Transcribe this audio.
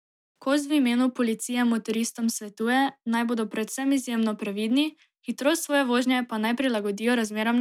Kos v imenu policije motoristom svetuje, naj bodo predvsem izjemno previdni, hitrost svoje vožnje pa naj prilagodijo razmeram